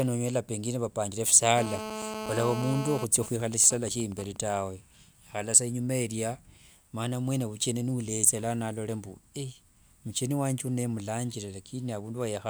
nonyola pengine vapanjire visala olava omundu wahutsia hwihala shisala sya imberi taweihala sa inyuma eria mana mwenye vukeni niuletsa lano alore mbu mucheni wanje uno emulanjire lakini avundu wayehale